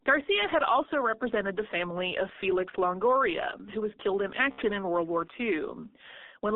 Garcia had also represented the family of Felix Longoria, who was killed in action in World War II. When